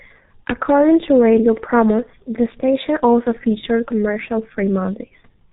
According to radio promos, the station also featured Commercial-Free Mondays.